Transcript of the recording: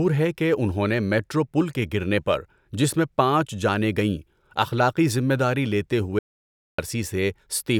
ہے کہ انہوں نے میٹرو پل کے گرنے پر، جس میں پانچ جانیں گئیں، اخلاقی ذمہ داری لیتے ہوئے سی سے استعفا